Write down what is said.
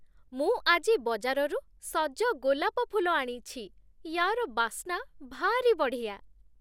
ମୁଁ ଆଜି ବଜାରରୁ ସଜ ଗୋଲାପ ଫୁଲ ଆଣିଛି । ୟା'ର ବାସ୍ନା ଭାରି ବଢ଼ିଆ ।